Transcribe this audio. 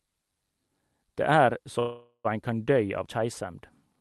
Det er så ein kan døy av keisemd.